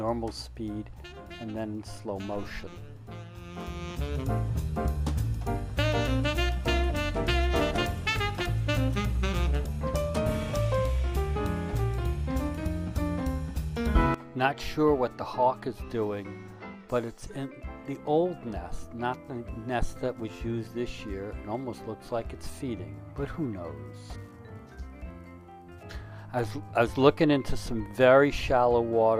normal speed and then in slow motion. Not sure what the hawk is doing, but it's in the old nest, not the nest that was used this year. It almost looks like it's feeding, but who knows. I was, I was looking into some very shallow water